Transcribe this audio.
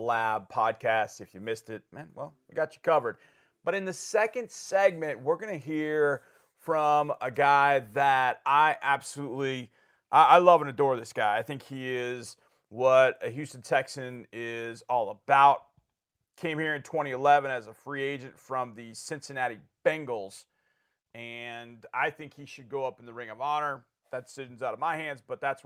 Lab podcast. If you missed it, man, well, we got you covered. But in the second segment, we're going to hear from a guy that I absolutely I, I love and adore this guy. I think he is – what a Houston Texan is all about. Came here in 2011 as a free agent from the Cincinnati Bengals, and I think he should go up in the Ring of Honor. That decision's out of my hands, but that's